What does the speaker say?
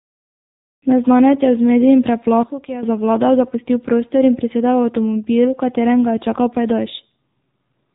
Neznanec je v zmedi in preplahu, ki je zavladal, zapustil prostor in prisedel v avtomobil, v katerem ga je čakal pajdaš.